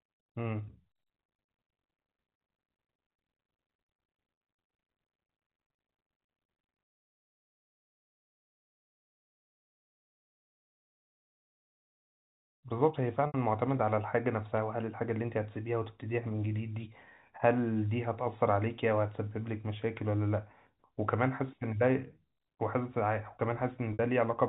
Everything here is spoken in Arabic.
امم بالظبط هي فعلا معتمد على الحاجه نفسها وهل الحاجه اللي انت هتسيبيها وتبتديها من جديد دي هل دي هتأثر عليكي او هتسبب لك مشاكل ولا لا وكمان حاسس ان ده وحاسس ع- وكمان حاسس ان ده ليه علاقة